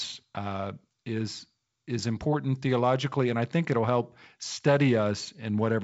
uh, is is important theologically, and I think it'll help steady us in